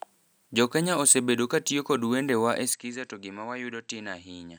Jokenya osebedo katio kod wende wa e skiza to gima wayudo tin ahinya.